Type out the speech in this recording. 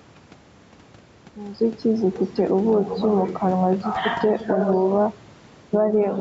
inzuki zifite ubuki mu kanwa zifite ububabare